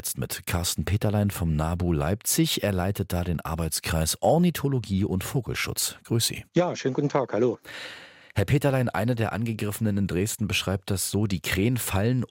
jetzt mit Carsten Peterlein vom NABU Leipzig. Er leitet da den Arbeitskreis Ornithologie und Vogelschutz. Grüß Sie. Ja, schönen guten Tag, hallo. Herr Peterlein, einer der Angegriffenen in Dresden beschreibt das so, die Krähen fallen